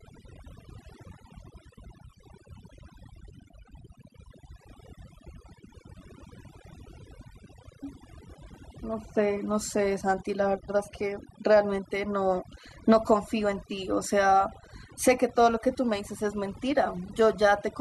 No sé, no sé, Santi, la verdad es que realmente no, no confío en ti. O sea, sé que todo lo que tú me dices es mentira. Yo ya te